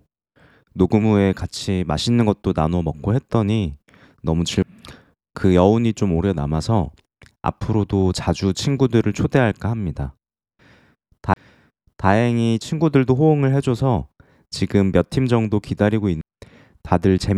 녹음 후에 같이 맛있는 것도 나눠 먹고 했더니 너무 그 여운이 좀 오래 남아서 앞으로도 자주 친구들을 초대할까 합니다. 다행히 친구들도 호응을 해줘서 지금 몇 팀 정도 기다리고 다들